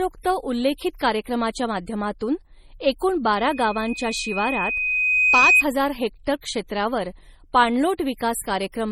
उपरोक्त उल्लेखित कार्यक्रमाच्या माध्यमातून एकूण बारा गावांच्या शिवारात पाच हजार हेक्टर क्षेत्रावर पाणलोट विकास कार्यक्रम